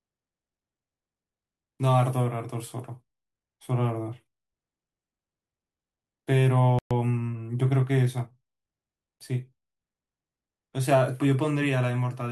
No, ardor, ardor solo. Solo ardor. Pero mm, yo creo que esa, sí. O sea, pues yo pondría la de mortadela